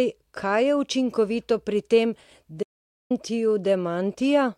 kaj je učinkovito pri tem demantiju demantija?